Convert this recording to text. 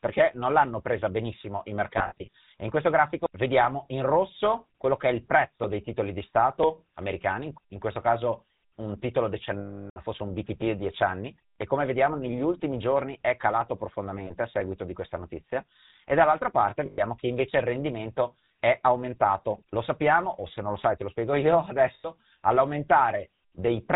perché non l'hanno presa benissimo i mercati. E in questo grafico vediamo in rosso quello che è il prezzo dei titoli di Stato americani, in questo caso un titolo decennale, fosse un BTP di 10 anni, e come vediamo negli ultimi giorni è calato profondamente a seguito di questa notizia, e dall'altra parte vediamo che invece il rendimento è aumentato. Lo sappiamo, o se non lo sai te lo spiego io adesso, all'aumentare dei